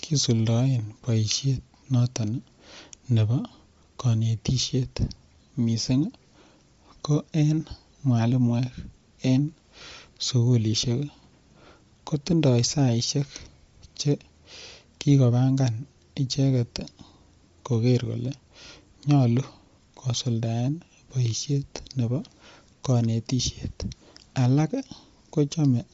kisuldoen boishet noton nebo konetisyeet mising ko en mwalimuek en sugulishek kotindo saisiek chegigobangan icheget iih kogeer kole nyolu kosuldaen boishet nebo konetisheet, alaak iih kochome